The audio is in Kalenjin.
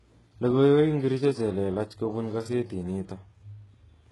Logoiwek ingircho chelelach kobun gaseti nito